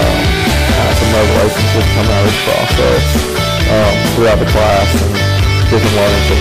um, kind of some revelations that come out of this process um, throughout the class and different learnings that